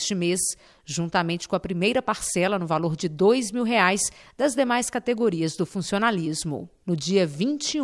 mês, juntamente com a primeira parcela no valor de R$ 2.000 das demais categorias do funcionalismo. No dia 21,